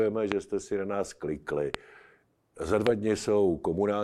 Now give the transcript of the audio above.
že jste si na nás klikli. Za dva dny jsou komunální